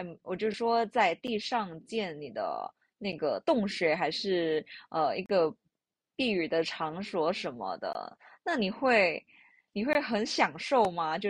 嗯，我就说在地上建你的那个洞穴，还是呃一个避雨的场所什么的，那你会你会很享受吗？就